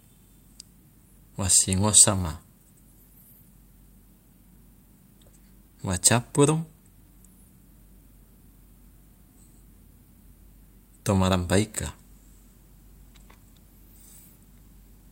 wasi ngosama wa capuru toma rampah ika.